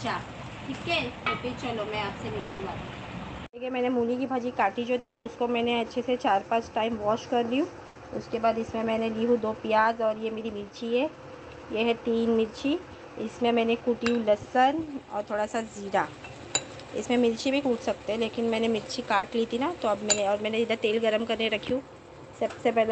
खेचा ठीक है तो फिर चलो मैं आपसे मिलती बात देखिए मैंने मूली की भाजी काटी जो उसको मैंने अच्छे से चार पाँच टाइम वॉश कर ली उसके बाद इसमें मैंने ली हूँ दो प्याज और ये मेरी मिर्ची है ये है तीन मिर्ची इसमें मैंने कूटी हुई लहसन और थोड़ा सा ज़ीरा इसमें मिर्ची भी कूट सकते हैं लेकिन मैंने मिर्ची काट ली थी ना तो अब मैंने और मैंने इधर तेल गरम करने रखी हूँ सबसे पहले